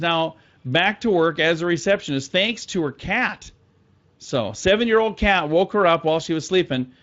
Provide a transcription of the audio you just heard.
now back to work as a receptionist thanks to her cat. So, seven year old cat woke her up while she was sleeping